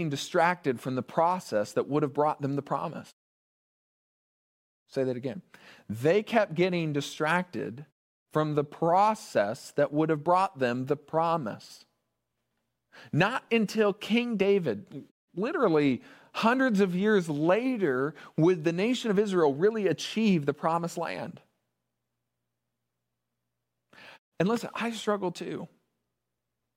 distracted from the process that would have brought them the promise. Say that again. They kept getting distracted from the process that would have brought them the promise. Not until King David, literally hundreds of years later, would the nation of Israel really achieve the promised land. And listen, I struggle too.